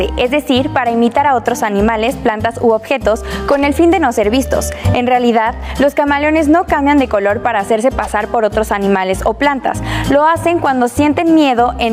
es decir, para imitar a otros animales, plantas u objetos con el fin de no ser vistos. En realidad, los camaleones no cambian de color para hacerse pasar por otros animales o plantas. Lo hacen cuando sienten miedo,